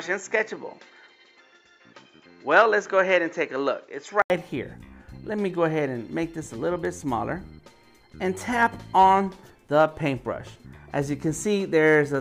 in Sketchable? Well, let's go ahead and take a look. It's right here. Let me go ahead and make this a little bit smaller and tap on the paintbrush. As you can see, there's a